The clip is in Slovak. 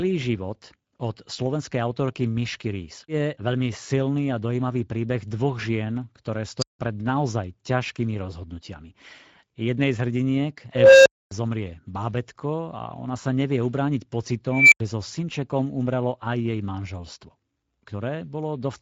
život od slovenskej autorky Mišky Rís. Je veľmi silný a dojímavý príbeh dvoch žien, ktoré stoja pred naozaj ťažkými rozhodnutiami. Jednej z hrdiniek, zomrie bábetko a ona sa nevie ubrániť pocitom, že so synčekom umrelo aj jej manželstvo, ktoré bolo